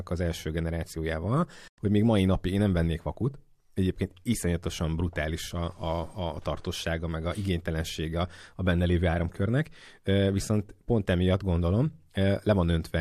az első generációjával, hogy még mai napig én nem vennék vakut, egyébként iszonyatosan brutális a, a, a tartossága, meg a igénytelensége a benne lévő áramkörnek, viszont pont emiatt gondolom, Eh, le van öntve